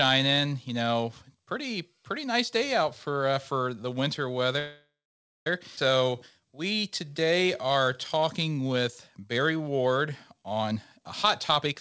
shining, you know, pretty pretty nice day out for uh, for the winter weather. So, we today are talking with Barry Ward on a hot topic